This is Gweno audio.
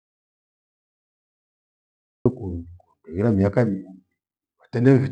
kowu kughera miaka mivile kutende